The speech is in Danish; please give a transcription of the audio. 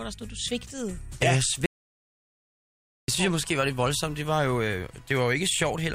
der stod, du svigtede. Ja, jeg svigtede Det synes jeg måske var lidt voldsomt. Det var, jo, øh, det var jo ikke sjovt heller